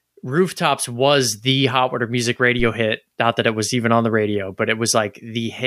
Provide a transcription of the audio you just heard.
Rooftops was the hot water music radio hit. Not that it was even on the radio, but it was like the